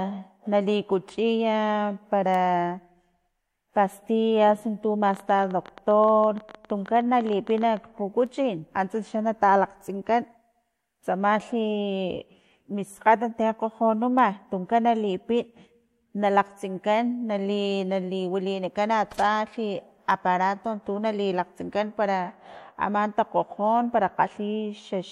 nali kuchiya amam para pastiya osu tu masta doctor tunkan nalipina nak pukuchin antsa xa natalakgtsinkan tsamalhi i mis kgat tin kgojonuma tunkan na lipin na lakgtsinkan nali- nali wilinikan atsalhi aparato tunali lakgtsinkan para aman takgojon, para kgalhi xa